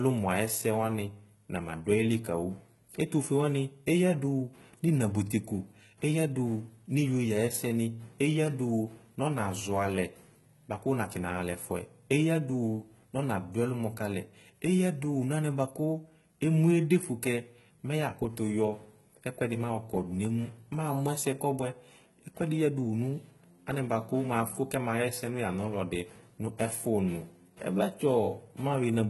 ɛlʋmɔ ayɛsɛ wani namadʋ ayili kawʋ ɛtʋfue wani eyadowʋ nʋ inabʋtiko eyadʋwʋ niyeye ayɛsɛ ni eyaduwʋ nɔnazɔ alɛ baku wunatsi naxa alɛfʋɛ eyadʋwʋ nɔnadʋ ɛlʋmɔ kalɛ eyadʋwʋ nanɛ bʋakʋ emʋ yedefʋ kɛ mɛ yakutu yɔ ɛkʋɛdi mayɔ kɔdʋ nemʋ mamʋ ɛsɛ kɔbʋɛ kuati yadʋwʋ nʋ mʋ anɛ bʋakʋ afo kɛmaxɛsɛ nʋ yanɔlɔdʋ nɛfʋnʋ ɛvlatsɔ mayɔrnabʋtiko